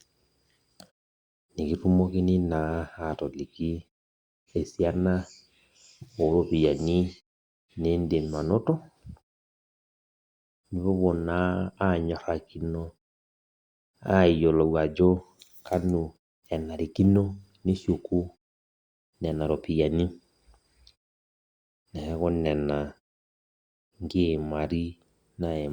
Nikitumokini naa atoliki esiana oropiyiani nidim anoto, nipuopuo naa anyorrakino ayiolou ajo kanu enarikino nishuku nena ropiyaiani. Neeku nena inkiimari